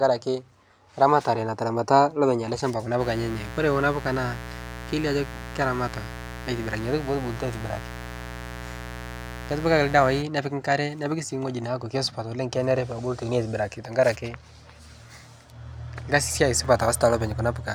tankarake ramatare nataramata lopeny kuna puka enyenyee kore kuna puka naa keilio ajo keramata aitibiraki inia toki potubulutua aitibiraki ketipikaki ldawai nepiki nkare nepiki sii nghoji naaku keisupat oleng kenere pebulu teinie aitibiraki tankarake lkazi supat loasita lopeny kuna puka